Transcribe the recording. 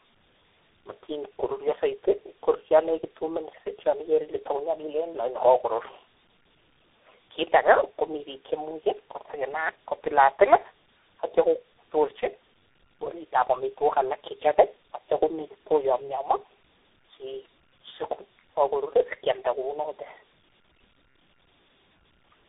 Mktin koruryo soiti ingoruryoo nekit two minutes .Chon igere ile tokonyolileen lakini kokorur. Kitage komi biik chemuche kotilatil, ak kotorchi orit ab amitwogik alak chechobe, atyo koyomyomoo. Sikiamda kounotet ye kookorur.